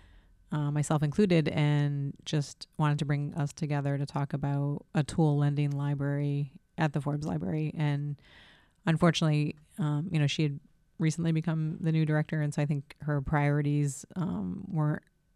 uh, myself included, and just wanted to bring us together to talk about a tool lending library at the Forbes Library. And unfortunately, um, you know, she had recently become the new director, and so I think her priorities um, weren't